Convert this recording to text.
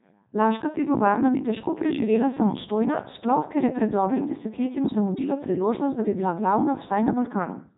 Laška pivovarna bi težko preživela samostojna, sploh, ker je pred dobrim desetletjem zamudila priložnost, da bi bila glavna vsaj na Balkanu.